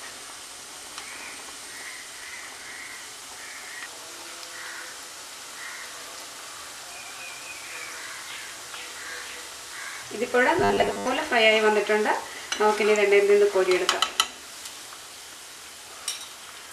ഇതിപ്പോൾ നല്ലതുപോലെ ഫ്രൈ ആയി വന്നിട്ടുണ്ട് നമുക്കിനി വെണ്ണയിൽ നിന്ന് കോരിയെടുക്കാം